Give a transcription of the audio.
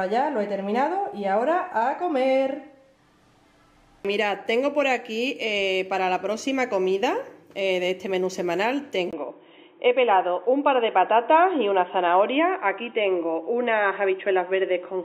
ya lo he terminado y ahora a comer. Mirad, tengo por aquí eh, para la próxima comida eh, de este menú semanal, tengo... He pelado un par de patatas y una zanahoria. Aquí tengo unas habichuelas verdes